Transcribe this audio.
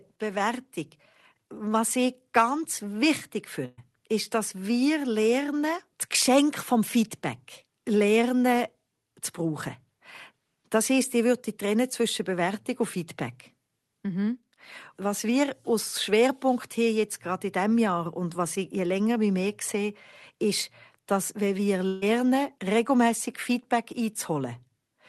Bewertung. Was ich ganz wichtig finde, ist, dass wir lernen, das Geschenk vom Feedback lernen zu brauchen. Das heißt, ich würde trennen zwischen Bewertung und Feedback. Mhm. Was wir aus Schwerpunkt hier jetzt gerade in diesem Jahr und was ich je länger wie mehr sehe, ist, dass wenn wir lernen, regelmäßig Feedback einzuholen